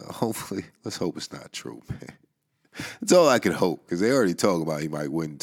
hopefully, let's hope it's not true, man. It's all I could hope because they already talk about he might win